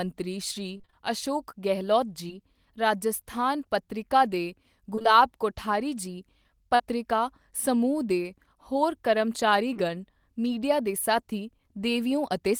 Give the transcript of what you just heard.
ਮੰਤਰੀ ਸ਼੍ਰੀ ਅਸ਼ੋਕ ਗਹਿਲੋਤ ਜੀ, ਰਾਜਸਥਾਨ ਪੱਤ੍ਰਿਕਾ ਦੇ ਗੁਲਾਬ ਕੋਠਾਰੀ ਜੀ, ਪੱਤ੍ਰਿਕਾ ਸਮੂਹ ਦੇ ਹੋਰ ਕਰਮਚਾਰੀਗਣ, ਮੀਡੀਆ ਦੇ ਸਾਥੀ, ਦੇਵੀਓ ਅਤੇ